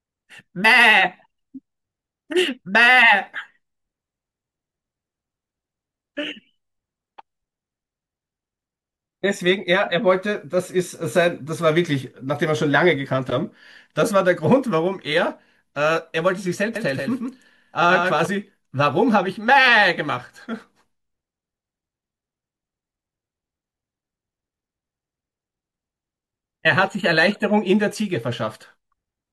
Bäh, bäh. Deswegen, ja, er wollte, das ist sein, das war wirklich, nachdem wir schon lange gekannt haben, das war der Grund, warum er, äh, er wollte sich selbst helfen, äh, quasi, warum habe ich Mäh gemacht? Er hat sich Erleichterung in der Ziege verschafft.